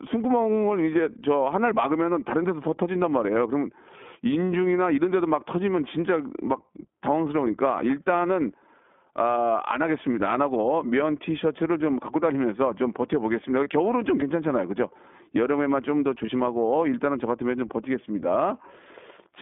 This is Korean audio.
숨구멍을 이제 저 하나를 막으면은 다른 데서 더 터진단 말이에요. 그러면 인중이나 이런 데도 막 터지면 진짜 막 당황스러우니까 일단은 아, 안 하겠습니다. 안 하고 면 티셔츠를 좀 갖고 다니면서 좀 버텨보겠습니다. 겨울은 좀 괜찮잖아요. 그죠? 여름에만 좀 더 조심하고 일단은 저 같으면 좀 버티겠습니다.